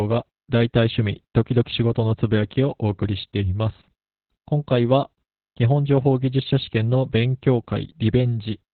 が、大体趣味、時々仕事のつぶやきをお送りしています。今回は、基本情報技術者試験の勉強会リベンジ